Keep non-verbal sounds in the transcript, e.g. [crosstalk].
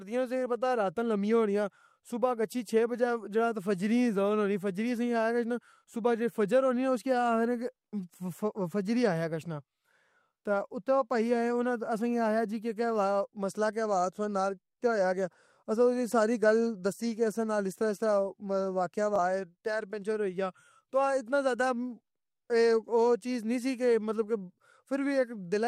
سردیاں کی رسیاں پتہ راتاں لمبیاں ہونیاں، صبح گچھی چھ بجے جیڑا فجر نی اذان ہو نئی تے فجر ایں آہ اے گچھناں، صبح جیڑی فجر ہو نئی اسکی آخنے کے [unintelligible] فجر ای آخیا گچھنا۔ تے اتھے او پاییں آے ان آں اسساں کی آخیا جی کے، کے زا مسلّہ کے زا تسیں نال کے ہویا گیا، اسساں ساری گل دسسی کے اسساں نال اس طراں اس طراں واقعہ ہویا۔ ٹائر پنچیر ہوئی یا، تے او اتنا زیادہ [hesitation] او چیز نے سی کے ، مطلب کے، فیر وی ایک ڈر